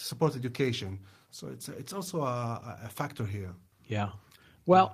support education. So it's it's also a, a factor here. Yeah. Well,